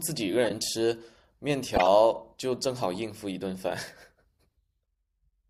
自己一个人吃，面条就正好应付一顿饭。